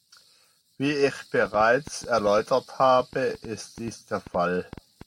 Wie ich bereits erläutert habe, ist dies der Fall.